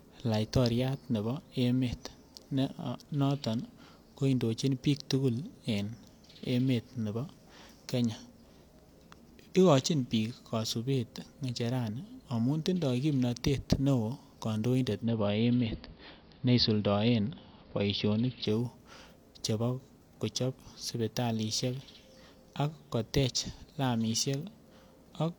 laitoriat nebo emet noton ko indochin bik tugul en emet nebo Kenya igochin bik kasubet ng'echerani amun tindoi kimnatet neo kandoindet nebo emet ne isuldoen boisionik Cheu chebo kochob sipitalisiek ak kotech lamisiek ak